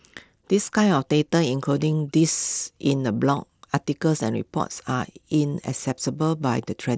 this kind of data including these in A blogs articles and reports are inaccessible by the